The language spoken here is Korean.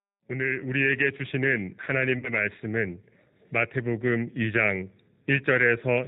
오늘 우리에게 주시는 하나님의 말씀은 마태복음 2장 1절에서